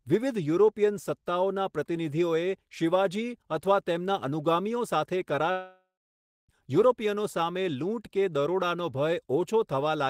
વિવિધ યુરોપીયન સત્તાઓના પ્રતિનિધિઓએ શિવાજી અથવા તેમના અનુગામીઓ સાથે કરારો યુરોપિયનો સામે લૂંટ કે દરોડાનો ભય ઓછો થવા